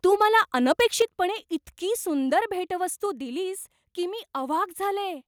तू मला अनपेक्षितपणे इतकी सुंदर भेटवस्तू दिलीस की मी अवाक झाले.